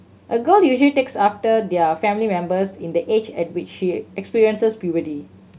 a girl usually takes after her family members in the age at which she experiences puberty